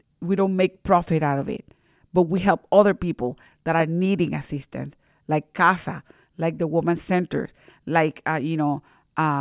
we don't make profit out of it, but we help other people that are needing assistance, like CASA, like the Women's Centers, like uh, you know uh,